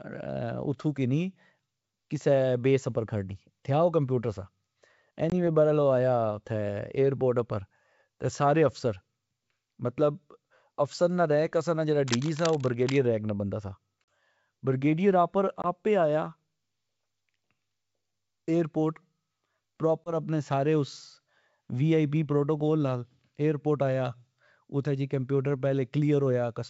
اتھو کنی کسہ بیس اپر کھڑنی تھیا او کمپیوٹر سا ۔اینی وے برل او آیا اتھہ ایئر پورٹ اپر تہ سارے افسر مطلب افسر نا رینک جیڑا اسا نا ڈی جی سا او بر گیڈیئر رینک نا بندا سا ۔برگیڈیئر آپے آیا ،ایئر پورٹ پراپر اپنے سارے اس وی آئی پی پروٹو کول نال ایئر پورٹ آیا ،اتھہ جی کمپیوٹر پہلے کلیئر ہویا